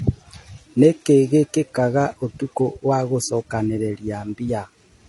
Nĩkĩ gĩkikaga ũtukũ wa gũcokanĩrĩria mbia?